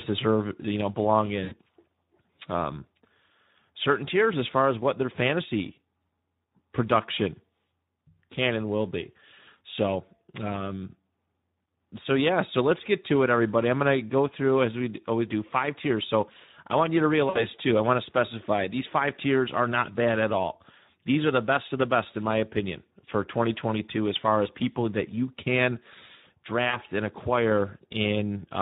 deserve, you know, belong in um, certain tiers as far as what their fantasy production can and will be. So, um, so yeah, so let's get to it, everybody. I'm going to go through as we always do five tiers. So I want you to realize too. I want to specify these five tiers are not bad at all. These are the best of the best, in my opinion, for 2022 as far as people that you can draft and acquire in